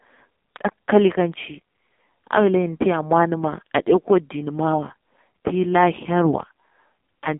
mdakali ka nchi, a hila yin ti ya ruwani ma aɗe kwa dini mawa, ti la herwa, a